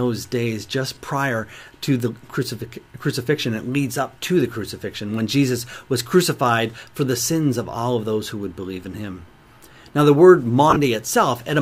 those days just prior to the crucif- crucifixion. It leads up to the crucifixion when Jesus was crucified for the sins of all of those who would believe in him. Now, the word Maundy itself